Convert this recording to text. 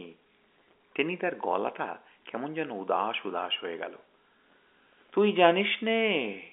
টেনি তার গলাটা কেমন যেন উদাস উদাস হয়ে গেল তুই জানিস নে